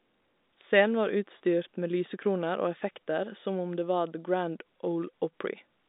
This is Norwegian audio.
Scenen var utstyrt med lysekroner og effekter som om det var The Grand Ole Opry.